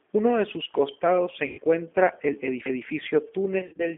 uno de sus costados se encuentra el edificio Túnel del